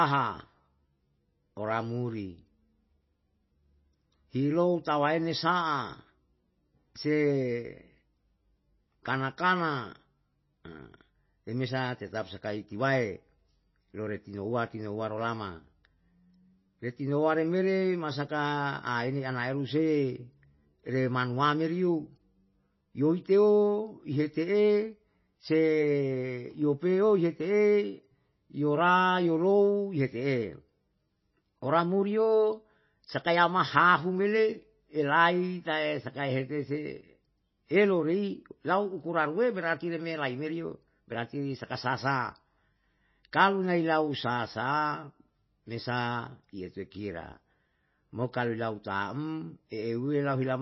haha oramuri hilou tawaen me sa'a sekan akan peme sa tetap saka hitiwae. lore tinouwa, tinouwa ro lama, re tinouwa re mere, masa ka aeni anaeru se, remanuwa meri yo, yiteo hiete'e se yope'o yete'e, yora yolou yete'e, oramuriyo sakai yama hahu me le, elai tae sakae hete se, elo ri lau ukuraruwe berarti re me laim meri yo, berarti saka sasa, kalu nai lau sasa, mesa yete kira, mo kalu lau tam, eeuwe lau hila